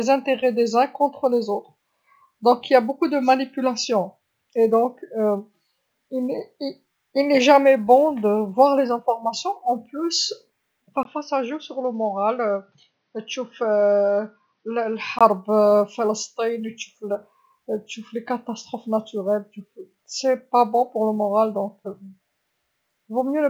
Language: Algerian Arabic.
زيد أحيانا تلعب على مورال، تشوف الحرب، فلسطين، تشوف ل، تشوف الكوارث الطبيعيه، تشوف، مشي مليح للمورال، من احسن